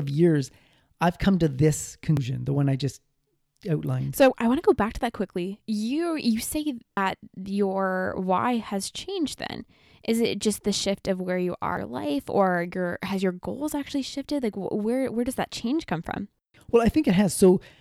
of years, I've come to this conclusion, the one I just outlined. So I want to go back to that quickly. You you say that your why has changed then. Is it just the shift of where you are your life or your has your goals actually shifted? Like where where does that change come from? Well, I think it has. So